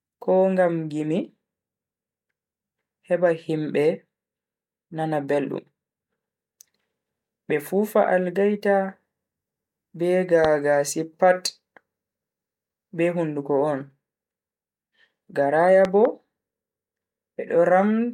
ko ngam gimi heba himbe nana beldum. Be fufa agaita be gaagaasi pat be hunduko on, garaya bo bedo ramta